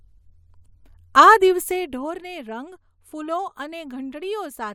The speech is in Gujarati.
આ દિવસે ઢોરને રંગ, ફૂલો અને ઘંટડીઓ સાથે